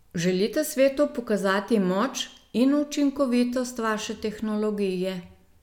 Želite svetu pokazati moč in učinkovitost vaše tehnologije?